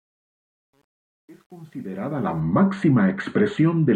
su conjunto es considerada la máxima expresión del